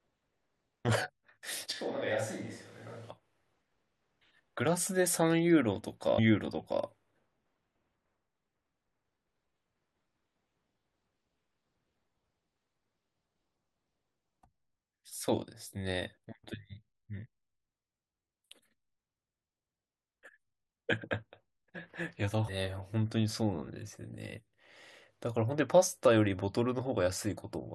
しかもなんか安いんですよね。なんか、グラスで3ユーロとかユーロとか、そうですね。本当に。うんいや、だかね、本当にそうなんですよね。だから本当にパスタよりボトルの方が安いことも